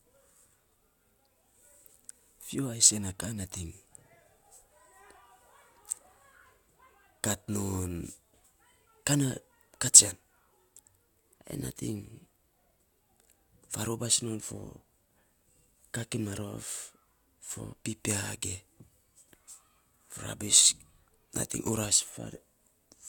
Fio a isen na ka nating kat non ka na katsian. Ai nating farubas non foka gima rof, fo pipia ge rabis nating uras